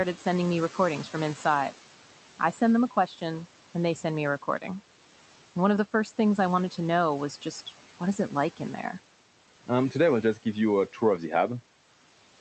sending me recordings from inside. I send them a question, and they send me a recording. And one of the first things I wanted to know was just what is it like in there? Um, today, we'll just give you a tour of the hab.